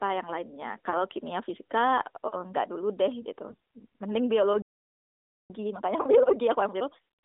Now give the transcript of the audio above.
yang lainnya. Kalau kimia fisika oh, nggak dulu deh gitu. Mending biologi, makanya biologi aku ambil.